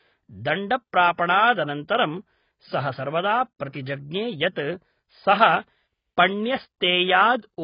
दण्डप्रापणादनन्तरं सः सर्वदा प्रतिजज्ञे यत् सः पण्यस्तेयाद्